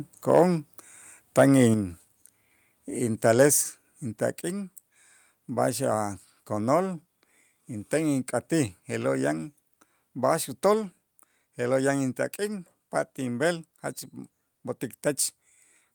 ko'on tan in- intales intak'in b'a'ax a' konol, inten ink'atij je'lo' yan b'a'ax utool je'lo' yan intak'in pat inb'el jach b'o'tik tech